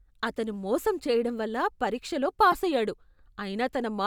అతను మోసం చేయడంవల్ల పరీక్షలో పాసయ్యాడు అయినా తన